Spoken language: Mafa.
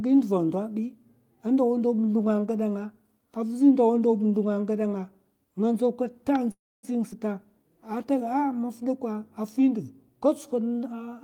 èinga hodokon gede a nga fokono ndav, nga gi ndav a ndo èi, maffa dakwai agi ndzona a ndo èay, avizi ndauwa ndau beka ndo nga a nga gda nga,